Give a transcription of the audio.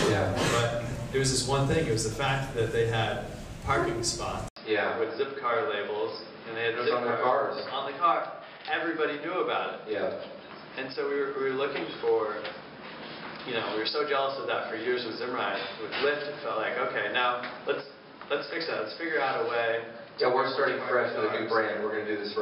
Yeah. But it was this one thing, it was the fact that they had parking spots yeah. with Zipcar labels and they had car cars. on the car. Everybody knew about it. Yeah. And so we were, we were looking for, you know, we were so jealous of that for years with Zimride. With Lyft, it felt like, okay, now let's let's fix that. Let's figure out a way. Yeah, we're starting fresh with a new brand. We're going to do this